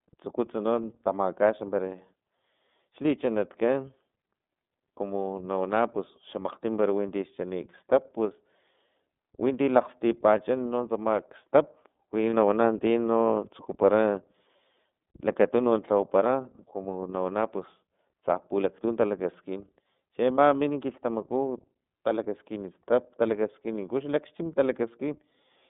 Tsukutsa no tamakax para xlichanatkan como nawana pus xa makgtim para wintix chani xtap pus winti lakgstipachan nontsama ksap wi nawana tino tsukupara lakatuno lhawapara kumu nawana pus tsa pulaktu talakaskin cheama min kilhtamaku talakaskin stap talakaskin kux laxtim talakaskin